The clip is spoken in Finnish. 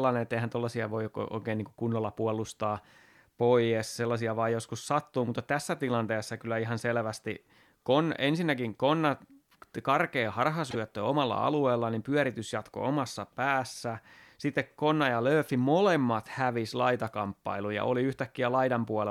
sellainen, että eihän tuollaisia voi oikein niin kunnolla puolustaa pois, sellaisia vaan joskus sattuu, mutta tässä tilanteessa kyllä ihan selvästi, kon, ensinnäkin konna karkea harhasyöttö omalla alueella, niin pyöritys jatko omassa päässä. Sitten Konna ja Löfi molemmat hävis ja oli yhtäkkiä laidan puolella,